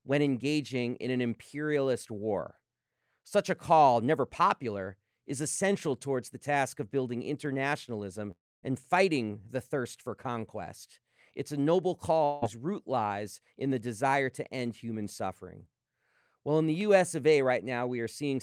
when engaging in an imperialist war. Such a call, never popular, is essential towards the task of building internationalism and fighting the thirst for conquest. It's a noble call whose root lies in the desire to end human suffering. Well, in the US of A right now, we are seeing